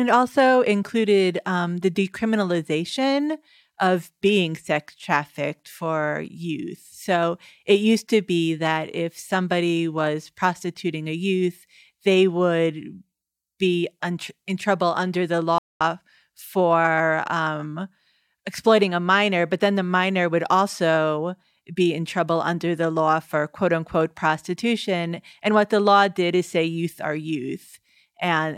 it also included um, the decriminalization of being sex trafficked for youth. So it used to be that if somebody was prostituting a youth, they would be un- in trouble under the law for um, exploiting a minor, but then the minor would also be in trouble under the law for quote unquote prostitution. And what the law did is say youth are youth and